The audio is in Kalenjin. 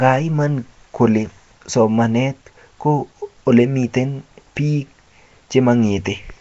angaa Iman kole somanet ko olemiten beek chemangete